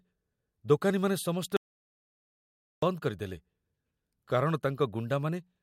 ଦୋକାନୀମାନେ ସମସ୍ତେ ବନ୍ଦ କରିଦେଲେ, କାରଣ ତାଙ୍କ ଗୁଣ୍ଡାମାନେ